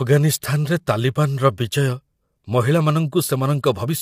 ଆଫଗାନିସ୍ତାନରେ ତାଲିବାନର ବିଜୟ ମହିଳାମାନଙ୍କୁ ସେମାନଙ୍କ